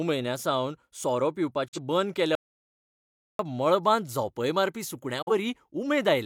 म्हयन्यासावन सोरो पिवपाचें बंद केल्या मळबांत झोंपय मारपी सुकण्यावरी उमेद आयल्या.